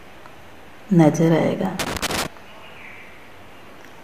नजर आएगा